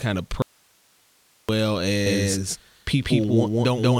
kind of well as people want, don't want